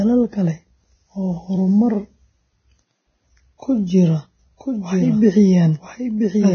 dalal kale oo horumar ku jira waxay bixiyaan